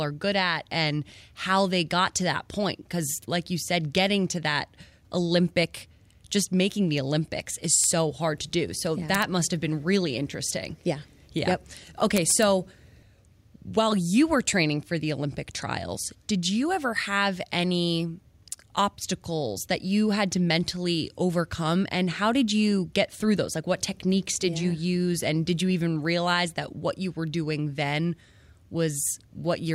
are good at and how they got to that point. Because, like you said, getting to that Olympic just making the Olympics is so hard to do. So yeah. that must have been really interesting. Yeah. Yeah. Yep. Okay, so while you were training for the Olympic trials, did you ever have any obstacles that you had to mentally overcome and how did you get through those? Like what techniques did yeah. you use and did you even realize that what you were doing then was what you're